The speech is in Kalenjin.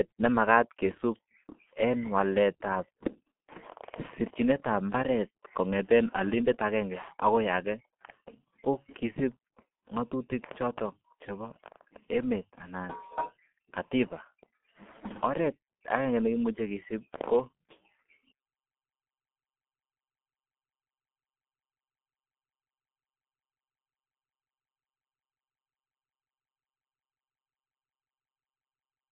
nemagat kisup en walet ab sirjinet ab imbaret kongeten olindet agenge ake ko kisup ngotutikchoton chebo emet atiba oret akenge ne kimuch kisup ko